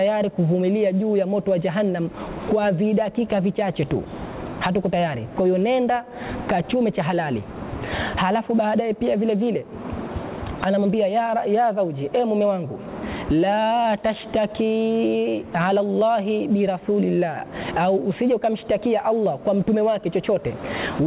tayari kuvumilia juu ya moto wa Jahannam kwa vidakika vichache tu, hatuko tayari. Kwa hiyo nenda kachume cha halali, halafu baadaye pia vile vile anamwambia ya, ya zauji, e mume wangu la tashtaki ala Allahi bi rasulillah, au usije ukamshtakia Allah kwa mtume wake chochote,